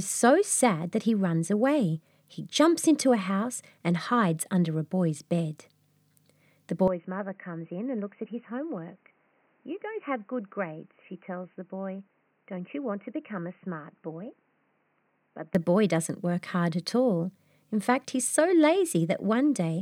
is so sad that he runs away. He jumps into a house and hides under a boy's bed. The boy's mother comes in and looks at his homework. You don't have good grades, she tells the boy. Don't you want to become a smart boy? But the boy doesn't work hard at all. In fact, he's so lazy that one day